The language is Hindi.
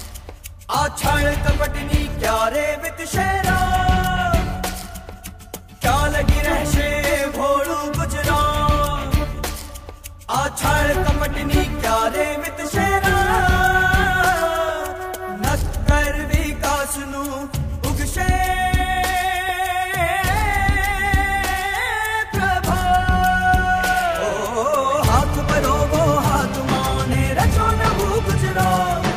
आछाड़ कपटनी क्या रे वित शेरा क्या लगी रहशे भोरो गुजरात आछाड़ कपटनी क्या रे वित शेरा afternoon. Who can share?